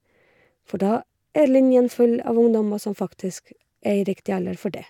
For da er linjen full av ungdommer som faktisk er i riktig alder for dét.